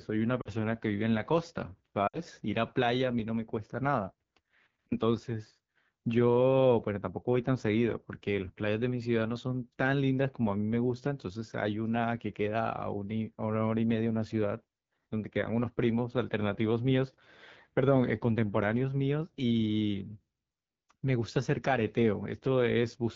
soy una persona que vive en la costa, ¿sabes? Ir a playa a mí no me cuesta nada. Entonces, yo, bueno, tampoco voy tan seguido porque las playas de mi ciudad no son tan lindas como a mí me gusta. Entonces, hay una que queda a una, y- a una hora y media de una ciudad donde quedan unos primos alternativos míos, perdón, eh, contemporáneos míos y me gusta hacer careteo. Esto es